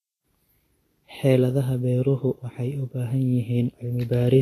Xeeladaha beeruhu waxay u baahan yihiin cilmi-baaris.